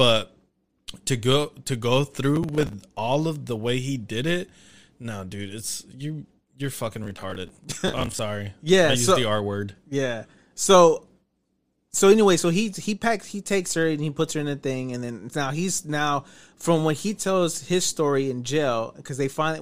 but to go to go through with all of the way he did it, no, dude, it's you you're fucking retarded. I'm sorry. yeah, I used so, the R word. Yeah. So so anyway, so he he packs he takes her and he puts her in a thing, and then now he's now from when he tells his story in jail because they finally